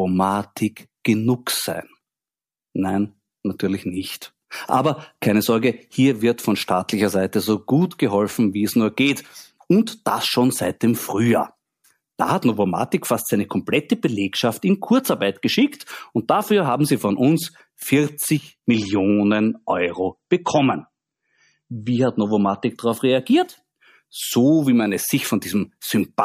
Novomatic genug sein? Nein, natürlich nicht. Aber keine Sorge, hier wird von staatlicher Seite so gut geholfen, wie es nur geht. Und das schon seit dem Frühjahr. Da hat Novomatic fast seine komplette Belegschaft in Kurzarbeit geschickt und dafür haben sie von uns 40 Millionen Euro bekommen. Wie hat Novomatic darauf reagiert? so wie man es sich von diesem sympathischen